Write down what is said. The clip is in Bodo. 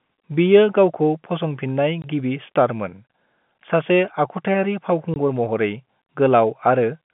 बियो गावखौ फसंफिन्नाय गिबि स्टारमोन, सासे आखुथायारि फावखुंगुर महरै गोलाव आरो